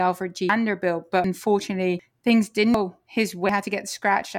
Alfred G. Vanderbilt, but unfortunately things didn't go his way. had to get scratched